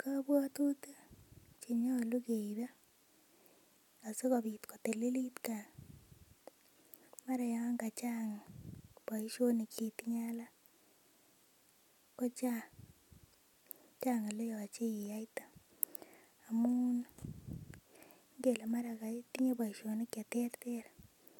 Kobwotutik chenyolu keibe asikobit kotililit gaa mara yan kachang boisionik chetinye alak ko chang, chang oleyoche iyaite amun ngele mara ketinye boisionik cheterter